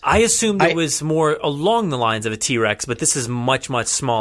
I assumed I, it was more along the lines of a T Rex, but this is much much smaller.